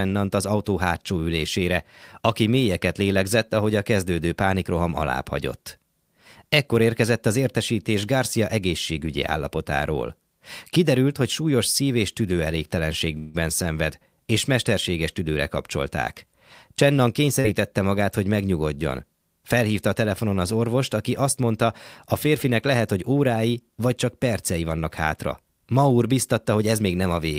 Csennant az autó hátsó ülésére, aki mélyeket lélegzett, ahogy a kezdődő pánikroham alább hagyott. Ekkor érkezett az értesítés Garcia egészségügyi állapotáról. Kiderült, hogy súlyos szív- és tüdőelégtelenségben szenved, és mesterséges tüdőre kapcsolták. Csennan kényszerítette magát, hogy megnyugodjon. Felhívta a telefonon az orvost, aki azt mondta, a férfinek lehet, hogy órái vagy csak percei vannak hátra. Maur biztatta, hogy ez még nem a